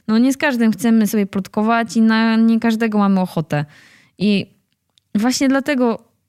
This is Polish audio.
No nie z każdym chcemy sobie plotkować i na nie każdego mamy ochotę. I właśnie dlatego,